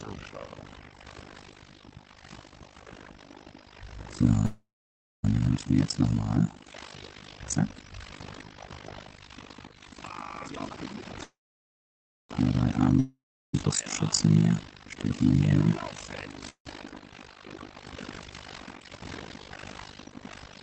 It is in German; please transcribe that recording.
So, dann nehme ich mir jetzt nochmal. Zack. Zwei, 3 Armbrustschützen hier. Stellt mal hier hin.